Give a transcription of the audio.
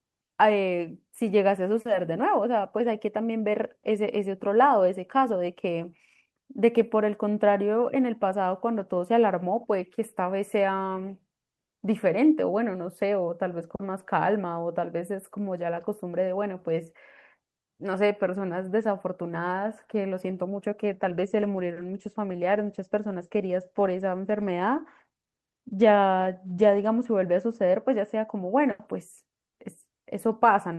eh, si llegase a suceder de nuevo. O sea, pues hay que también ver ese, ese otro lado, ese caso de que, de que por el contrario, en el pasado, cuando todo se alarmó, puede que esta vez sea diferente, o bueno, no sé, o tal vez con más calma, o tal vez es como ya la costumbre de, bueno, pues, no sé, personas desafortunadas, que lo siento mucho, que tal vez se le murieron muchos familiares, muchas personas queridas por esa enfermedad, ya, ya digamos, si vuelve a suceder, pues ya sea como, bueno, pues es- eso pasa,